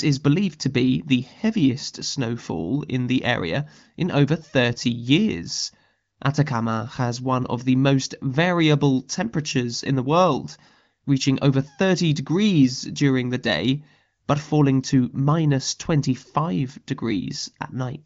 is believed to be the heaviest snowfall in the area in over 30 years. Atacama has one of the most variable temperatures in the world, reaching over 30 degrees during the day but falling to minus 25 degrees at night.